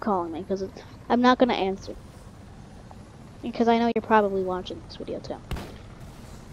calling me because I'm not going to answer. Because I know you're probably watching this video too.